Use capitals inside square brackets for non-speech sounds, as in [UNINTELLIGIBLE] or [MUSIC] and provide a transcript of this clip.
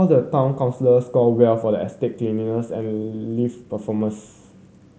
the town [UNINTELLIGIBLE] scored well for the estate cleanliness and lift performance